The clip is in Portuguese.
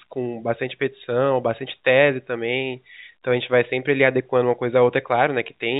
com bastante petição, bastante tese também. Então a gente vai sempre ali adequando uma coisa à outra, é claro, né? Que